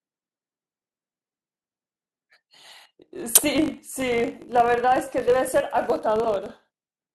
Sí, sí, la verdad es que debe ser agotador.